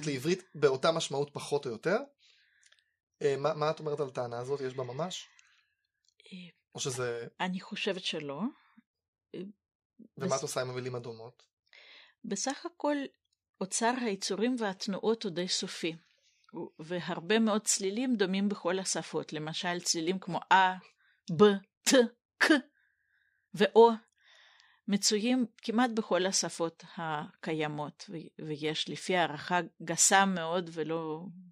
mm-hmm. לעברית, באותה משמעות פחות או יותר. אה, מה, מה את אומרת על הטענה הזאת? יש בה ממש? אה, או שזה... אני חושבת שלא. אה, ומה את עושה עם המילים הדומות? בסך הכל אוצר היצורים והתנועות הוא די סופי, והרבה מאוד צלילים דומים בכל השפות, למשל צלילים כמו א, ב, ט, ק ואו מצויים כמעט בכל השפות הקיימות, ויש לפי הערכה גסה מאוד ולא